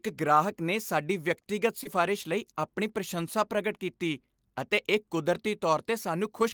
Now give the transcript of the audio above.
ਗ੍ਰਾਹਕ ਨੇ ਸਾਡੀ ਵਿਅਕਤੀਗਤ ਸਿਫ਼ਾਰਿਸ਼ ਲਈ ਆਪਣੀ ਪ੍ਰਸ਼ੰਸਾ ਪ੍ਰਗਟ ਕੀਤੀ ਅਤੇ ਇਹ ਕੁਦਰਤੀ ਤੌਰ 'ਤੇ ਸਾਨੂੰ ਖੁਸ਼